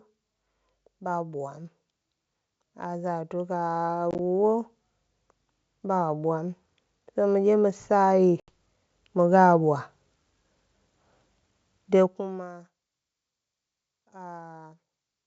ba bwa m, azado ga wu 'wo, ba bwa m, so midye mi sa yi mi ga bwa, de kuma ahh